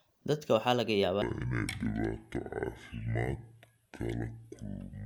Dadka waxaa laga yaabaa inay dhibaato caafimaad kala kulmaan